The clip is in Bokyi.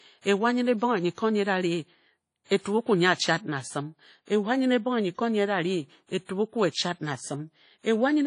ewa nyin ebonghe nyi nyi e-da ri etukukwu nyia chad ne a-sin, ewa nyin ebonghe nyi ko nyi